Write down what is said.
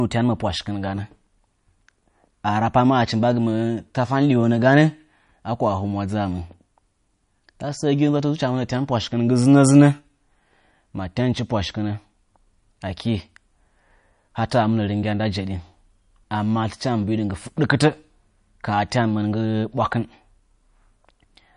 tyanɨmə pwashkɨn ganə a rapamə achi mbangɨma tafa liwonə ganə aku a humwa dzaamə. Tasə səə gi ɨnzətə tsu hɨcha mɨnə tyan pwashin nggɨ zɨnə zɨnə ma tyanchi pwashkɨnə, akii hatə mɨnə rɨnya nda jeɗin amma tɨchi waa mbuɨdɨ nggɨ wadɨkɨn.